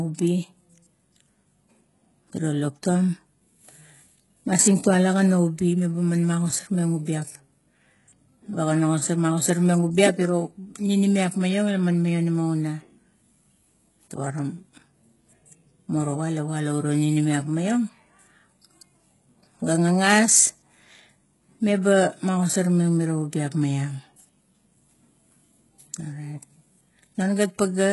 ubi, miro lop tuam masing tuala gan oubi meba gan magosar meng ubiap. Eba gan magasor meng ubiap, iro ninimiap maiong la maioname una. morowar la walo uro ninimiap maiong, ga gagas meba magosar meng miro ubiap maiam. Orait, non gat pagea,